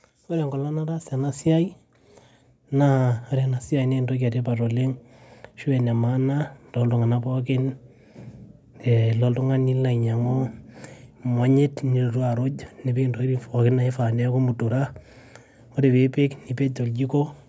ore enkolong nataasa ena siai naa ore enasiai naa entoki etipat oleng ashu ene maana toltung'anak pookin eh ilo oltung'ani nilo ainyiang'u imonyit nilotu aruj nipik intokitin pookin naifaa neeku mutura ore piipik nipej toljiko